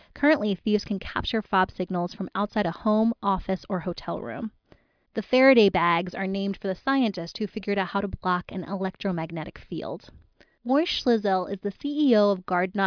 Currently, thieves can capture fob signals from outside a home, office, or hotel room. The Faraday bags are named for the scientist who figured out how to block an electromagnetic field. Moish Shlisel is the CEO of GuardKnox